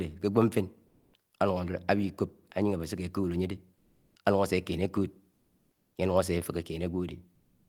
ké awó ntén awikóp ağing ató séké-kod ayede anúng ásékéné akod, agé anung asefehe akene awo ade.